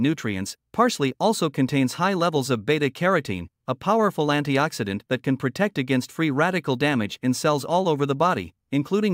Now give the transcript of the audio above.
nutrients, parsley also contains high levels of beta carotene, a powerful antioxidant that can protect against free radical damage in cells all over the body, including